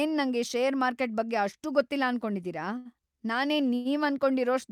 ಏನ್ ನಂಗೆ share market ಬಗ್ಗೆ ಅಷ್ಟೂ ಗೊತ್ತಿಲ್ಲ ಅನ್ಕೊಂಡಿದೀರ?! ನಾನೇನ್‌ ‌ನೀವನ್ಕೊಂಡಿರೋಷ್ಟ್‌